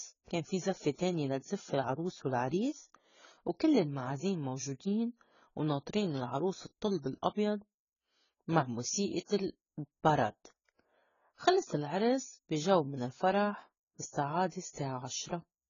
كان في زفّة تانية لتزف العروس والعريس وكل المعازيم موجودين وناطرين العروس اطّل بالأبيض مع موسيقة ال parade. خِلص العرس بي جو من الفرح والسّعادة السّاعة عشرة.